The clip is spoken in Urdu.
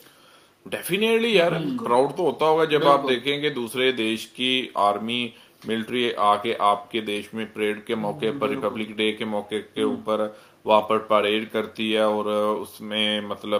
ڈیفینیٹلی اچھا اچھا، اچھا۔ یار پراؤڈ تو ہوتا ہوگا جب آپ دیکھیں گے دوسرے دیش کی آرمی ملٹری آ کے آپ کے دیش میں پریڈ کے موقع پر ریپبلک ڈے کے موقع کے اوپر وہاں پر پریڈ کرتی ہے اور اس میں مطلب